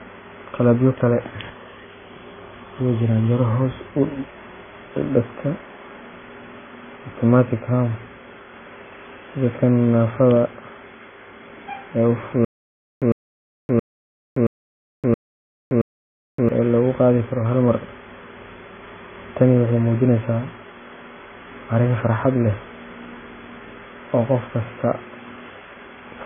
qalabyo kale sida jaranjaro hoos u dagta automatic ramp si dadka naafada ah u fududaato ee lagu qaadi karo hal mar. Tani waxey mujinesa arin farxad leh oo qof kasta